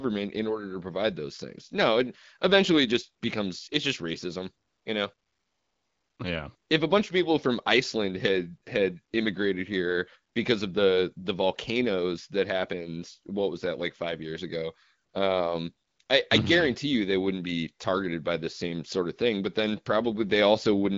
government in order to provide those things. No, it eventually just becomes it's just racism, you know. Yeah. If a bunch of people from Iceland had had immigrated here because of the the volcanoes that happened, what was that like 5 years ago? Um I, I mm-hmm. guarantee you they wouldn't be targeted by the same sort of thing, but then probably they also wouldn't